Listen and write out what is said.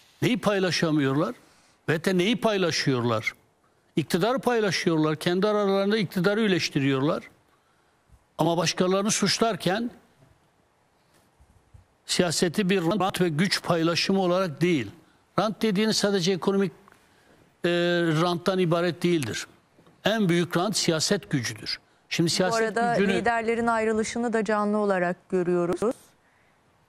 Neyi paylaşamıyorlar? neyi paylaşıyorlar. İktidarı paylaşıyorlar. Kendi aralarında iktidarı iyileştiriyorlar. Ama başkalarını suçlarken siyaseti bir rant ve güç paylaşımı olarak değil. Rant dediğiniz sadece ekonomik e, ranttan ibaret değildir. En büyük rant siyaset gücüdür. Şimdi siyaset Bu arada gücünü... liderlerin ayrılışını da canlı olarak görüyoruz.